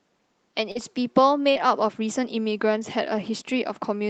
and its people made up of recent immigrants had a history of communal